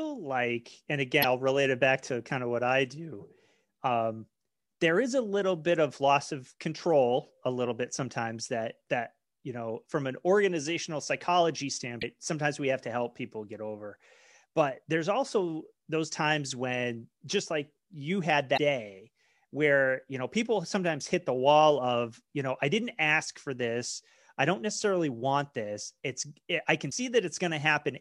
like, and again, I'll relate it back to kind of what I do. Um, there is a little bit of loss of control, a little bit sometimes that that you know, from an organizational psychology standpoint, sometimes we have to help people get over. But there's also those times when, just like you had day, where you know people sometimes hit the wall of, you know, I didn't ask for this I don't necessarily want this. It's I can see that it's going to happen